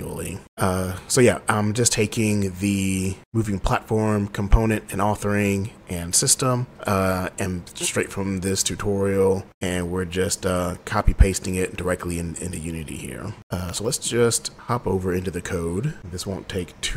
manually. Uh, so yeah, I'm just taking the moving platform component and authoring and system uh, and straight from this tutorial and we're just uh, copy pasting it directly in, into Unity here. Uh, so let's just hop over into the code. This won't take too